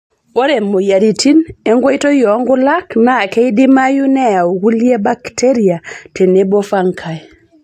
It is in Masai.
Ore moyiaritin enkoitoi oonkulak naa keidimayu neyau kulie bakiteria tenebo fangi.